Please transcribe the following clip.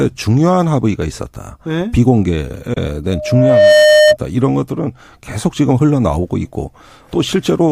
때 중요한 합의가 있었다. 네? 비공개된 중요한 합의가 있었다. 이런 것들은 계속 지금 흘러나오고 있고 또 실제로